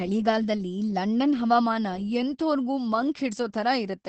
ಚಳಿಗಾಲ್ದಲ್ಲಿ London ಹವಾಮಾನ ಎಂಥೋರ್ಗೂ ಮಂಕ್‌ ಹಿಡ್ಸೋ ಥರ ಇರತ್ತೆ.